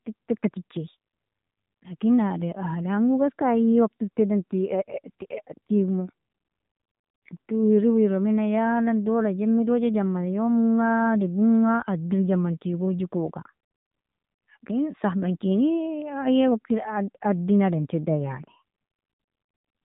teka tichie, lakin adem ahalianguga eska ayyi wagttil tedan tigmo yamkin wirri wirra mena, yalan dola jemidoja jaman youmunga, dibunga, addirr jaman tigojikoga, lakin sahabanchini ayye wagttil addin adem tedan yani.